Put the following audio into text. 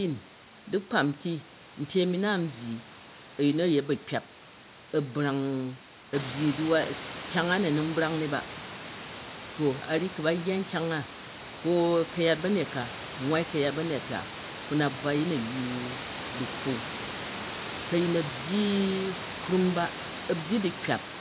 a̱yin, du̱kpam ti nti a̱mi na n byyi a̱yin nu a̱ yet ba̱kpyap a brang a̱ byyi du̱wat, kyang a na nun brang ni ba, to arryi ku ba yya nkyang a, ko ka̱yat ba̱nyet ka, nwaai ka̱yat ba̱nyet ka ka na brwa a̱yin a̱yyu du̱kkwu, ku a̱yin a̱ byyi krum ba a̱byyi du̱kpyap